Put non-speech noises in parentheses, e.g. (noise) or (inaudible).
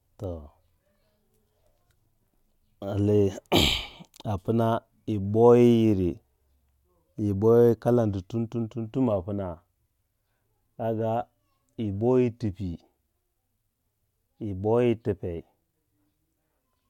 To lallai (noise) a pna yibo yiri yibo yi kalandi tumtum tumtum a pna kaga yibo yi tipii, yi boyii ti pei,